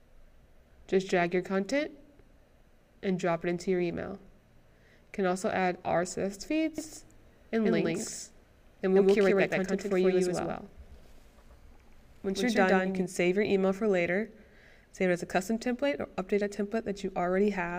Just drag your content and drop it into your email. You can also add RSS feeds and links and we'll curate that content for you as well. Once you're done, you can save your email for later, save it as a custom template or update a template that you already have.